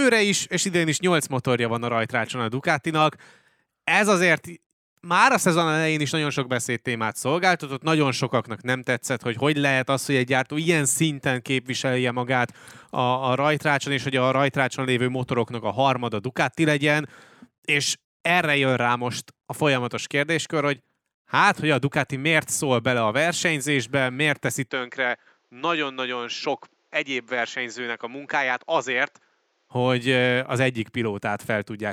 is, és idén is 8 motorja van a rajtrácson a Ducatinak. Ez azért már a szezon elején is nagyon sok témát szolgáltatott, nagyon sokaknak nem tetszett, hogy hogy lehet az, hogy egy gyártó ilyen szinten képviselje magát a, a rajtrácson, és hogy a rajtrácson lévő motoroknak a harmada Ducati legyen, és erre jön rá most a folyamatos kérdéskör, hogy hát, hogy a Ducati miért szól bele a versenyzésbe, miért teszi tönkre nagyon-nagyon sok egyéb versenyzőnek a munkáját azért, hogy az egyik pilótát fel tudják